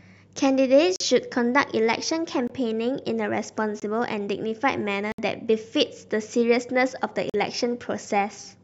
candidates should conduct election campaigning in a responsible and dignified manner that befits the seriousness of the election process